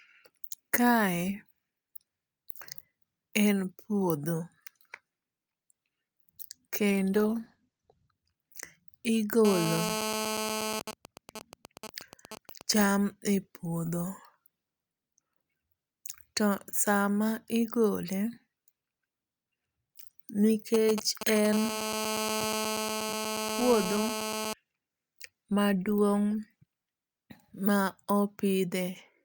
Kae en puodho. Kendo igolo cham e puodho. To sama igole nikech en puodho maduong' ma opidhe